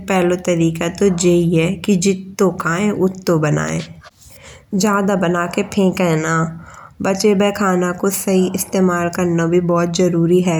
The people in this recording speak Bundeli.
पहलो तरीका तो जई ही है की जित्तो खाये उत्तो बनाय। ज्यादा बना के फेके ना। बचे भाए खाना को सही इस्तेमाल करवो भी बहुत जरुरी